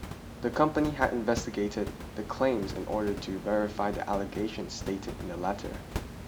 the company had investigated the claims in order to verify the allegations stated in the letter